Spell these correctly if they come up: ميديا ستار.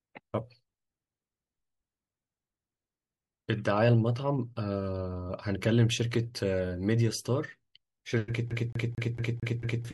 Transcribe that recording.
طب الدعاية المطعم آه... هنكلم شركة آه... ميديا ستار شركة فيها